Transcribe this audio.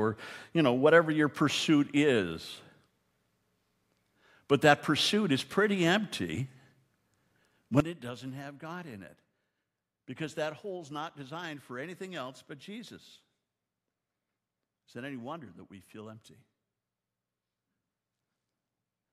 or, you know, whatever your pursuit is. But that pursuit is pretty empty when it doesn't have God in it because that hole's not designed for anything else but Jesus. Is it any wonder that we feel empty?